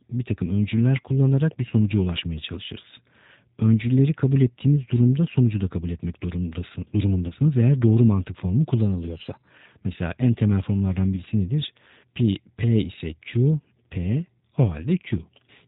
Bir takım öncüller kullanarak bir sonuca ulaşmaya çalışırız. Öncülleri kabul ettiğiniz durumda sonucu da kabul etmek durumdasın, durumundasınız eğer doğru mantık formu kullanılıyorsa. Mesela en temel formlardan birisi nedir? P, P ise Q, P o halde Q.